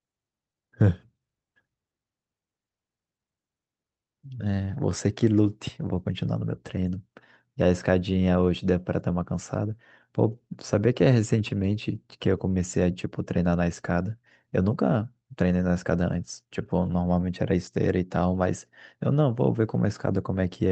É, você que lute, eu vou continuar no meu treino. E a escadinha hoje deu para dar uma cansada. Pô, sabia que é recentemente que eu comecei a, tipo, treinar na escada? Eu nunca treinei na escada antes. Tipo, normalmente era esteira e tal, mas eu não, vou ver como a escada, como é que